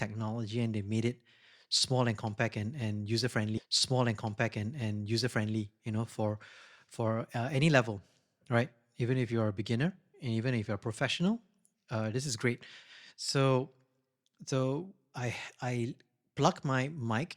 technology, and they made it small and compact and, and user friendly. You know, for for uh, any level, right? Even if you're a beginner and even if you're a professional, uh, this is great. So, so I I plug my mic